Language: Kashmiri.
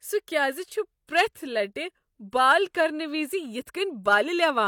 سہ کیٛازِ چھ پرٛیتھ لٹہ بال کرنہٕ وز یتھ کٔنۍ بالِہ لیوان